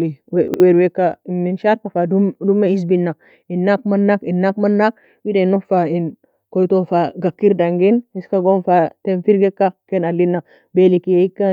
wer wer ka in منشار fa douma eazbinah Inak man nak inak man nak wida in log fa. Koiye tou fa gakir dange, eska goni ten firgeka fa ken alina. Balikie ya ekani